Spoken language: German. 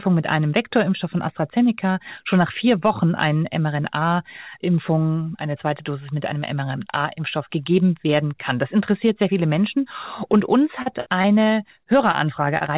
mit einem Vektorimpfstoff von AstraZeneca schon nach vier Wochen eine mRNA-Impfung, eine zweite Dosis mit einem mRNA-Impfstoff gegeben werden kann. Das interessiert sehr viele Menschen und uns hat eine Höreranfrage erreicht,